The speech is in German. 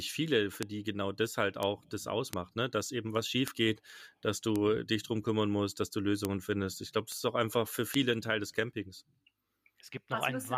viele, für die genau das halt auch das ausmacht, ne? dass eben was schief geht, dass du dich drum kümmern musst, dass du Lösungen findest. Ich glaube, es ist auch einfach für viele ein Teil des Campings. Es gibt noch einen